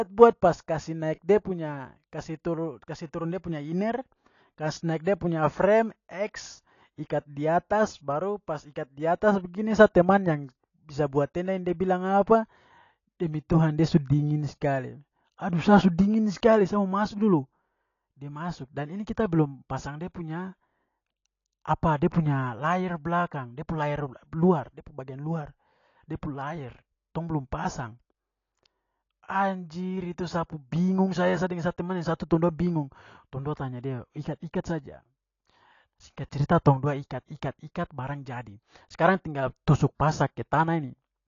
buat pas kasi naik de punya- kasi turu- kasi turun da punya inner, kasih naik da punya frame x, ikat di atas, baru pas ikat di atas begini sa teman yang bisa buat tenda ini da bilang apa, demi tuhan dia su dingin sekali, "aduh sa su dingin sekali, sa mo masuk dulu," de masuk dan ini kita belum pasang dia punya dia punya layer belakang- dia punya layer luar, da pu bagian luar, da pu layer, tong belum pasang. Anjir, itu sa pu bingung saja. Saya dengan sa teman yang satu tong dua bingung. Tong dua tanya dia, ikat-ikat saja. Singkat cerita tong dua ikat ikat ikat barang jadi. Sekarang tinggal tusuk pasak ke tanah ini.